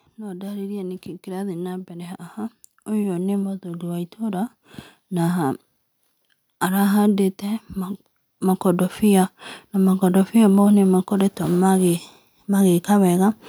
no ndarĩrĩe nĩkĩ kĩrathiĩ na mbere haha, ũyũ nĩ mũthuri wa itũra na arahandĩte makondobĩa, na makondobĩa maũ nĩ makoretwo magĩka wega na